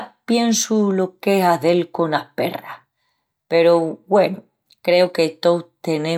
piensu lu qué hazel conas perras. Peru güenu creu que tous tenemus